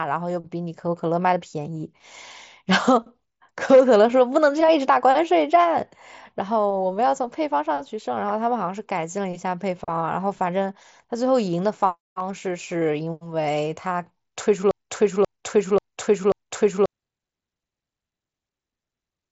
然后又比你可口可乐卖的便宜。然后可口可乐说不能这样一直打关税战，然后我们要从配方上取胜。然后他们好像是改进了一下配方啊然后反正他最后赢的方方式是因为他推出了